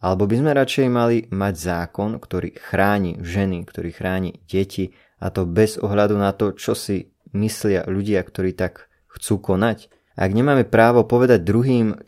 Alebo by sme radšej mali mať zákon, ktorý chráni ženy, ktorý chráni deti a to bez ohľadu na to, čo si myslia ľudia, ktorí tak chcú konať. Ak nemáme právo povedať druhým,